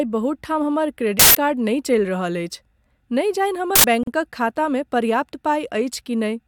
बहुत ठाम हमर क्रेडिट कार्ड नहि चलि रहल अछि। नहि जानि हमर बैंकक खातामे पर्याप्त पाइ अछि कि नहि।